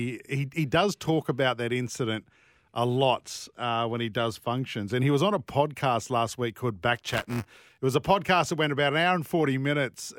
He, he does talk about that incident a lot uh, when he does functions. And he was on a podcast last week called Backchatting. It was a podcast that went about an hour and 40 minutes,